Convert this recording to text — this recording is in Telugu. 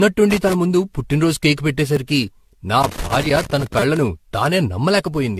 ఉన్నట్టుండి తన ముందు పుట్టినరోజు కేకు పెట్టేసరికి నా భార్య తన కళ్ళను తానే నమ్మలేకపోయింది.